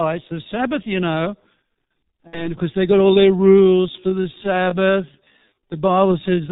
guy? It's the Sabbath, you know. of course, they got all their rules for the Sabbath. The Bible says